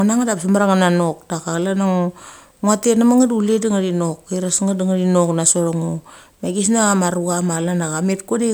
nguna ngat da abes mamar ia ngenanok. Daka chlan a nguatet nemenget da chule da ngerinok ires nget de ngethinok na sotha ngo. Da gisnia ma rucha ma chlar a chamet konei